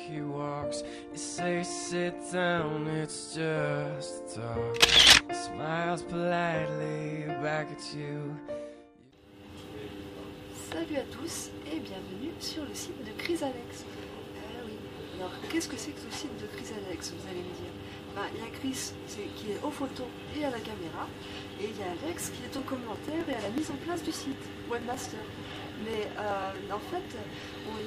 tous et bienvenue sur le site de Alex. Euh, oui. Alors qu'est-ce que c'est que ce site de Chris Alex Vous allez me dire. Bah, il y a Chris qui est aux photos et à la caméra, et il y a Alex qui est aux commentaire et à la mise en place du site, webmaster. Mais euh, en fait,